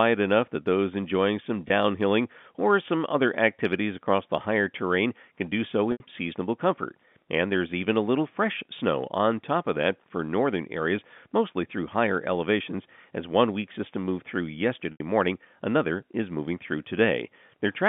enough that those enjoying some downhilling or some other activities across the higher terrain can do so in seasonable comfort. And there's even a little fresh snow on top of that for northern areas, mostly through higher elevations. As one weak system moved through yesterday morning, another is moving through today. They're